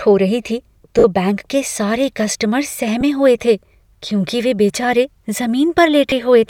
हो रही थी तो बैंक के सारे कस्टमर सहमे हुए थे, क्योंकि वे बेचारे ज़मीन पर लेटे हुए